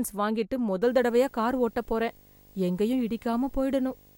வாங்கிட்டு முதல் தடவையா கார் ஓட்டப் போறேன். எங்கேயும் இடிக்காம போயிடணும்.